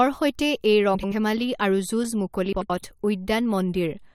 সৈতে এই ৰং ধেমালি আৰু যুঁজ মুকলি পথ উদ্যান মন্দিৰ